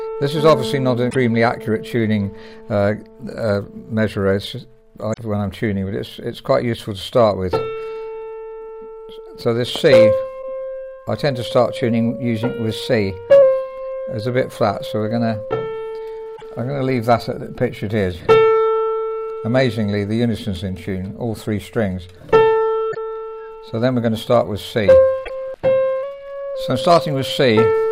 this is obviously not an extremely accurate tuning uh, uh, measure. It's, I it when I'm tuning, but it's, it's quite useful to start with. So this C, I tend to start tuning using with C. It's a bit flat, so we're going to I'm going to leave that at the pitch it is. Amazingly, the unison's in tune, all three strings. So then we're going to start with C. So I'm starting with C,